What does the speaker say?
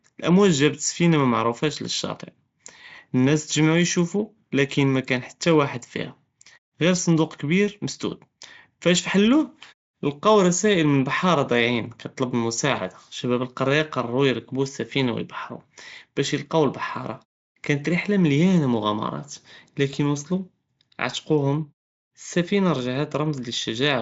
אלאמואג' ג'אבת ספינה מא מערפאש ללשט, אלנאס תאג'מעו יושופו, לקין מא קאן חתא ואחד פיה ג'יר סונדוק כביר מסתור, פאש פהלו לקטו רסאיל מן בהארה ד'איעין כתתלב אלמוסאעה, שבאב אלקאריה קרו ירכבו אלספינה ואלבהר באש ילקאו אלבהארה, קנת ריחלה מלאנה מג'אמראת, לקין ווסלו עטקוהם, אלספינה ריג'עת רמז לשג'עה